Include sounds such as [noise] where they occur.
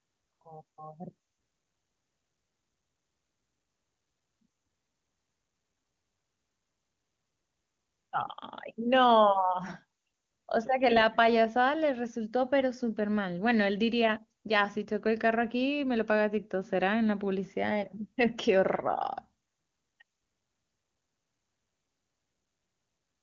Ay, no. O sea que la payasada le resultó pero súper mal. Bueno, él diría, ya, si choco el carro aquí, me lo paga TikTok, será en la publicidad. [laughs] Qué horror.